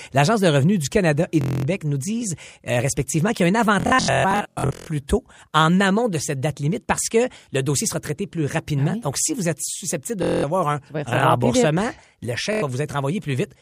l'Agence de revenus du Canada et Québec nous disent respectivement qu'il y a un avantage à le faire un peu plus tôt, en amont de cette date limite, parce que le dossier sera traité plus rapidement. Ah Donc, si vous êtes susceptible de recevoir un remboursement, le chèque va vous être envoyé plus vite,